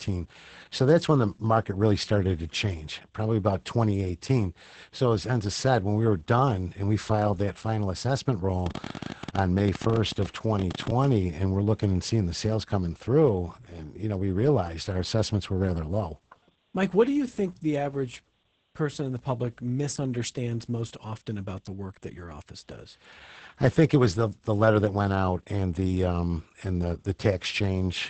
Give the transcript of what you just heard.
So that's when the market really started to change, probably about 2018. So as Enza said, when we were done and we filed that final assessment roll on May 1st of 2020 and we're looking and seeing the sales coming through and you know we realized our assessments were rather low. Mike, what do you think the average person in the public misunderstands most often about the work that your office does? I think it was the, the letter that went out and the um, and the the tax change.